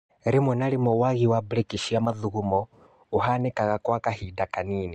Rimwe na rimwe wagi wa brĩki cia mathugumo ũhanĩkaga gwa kahinda kanini